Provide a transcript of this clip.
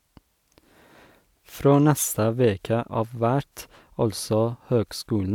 Frå neste veke av vert altså høgskulen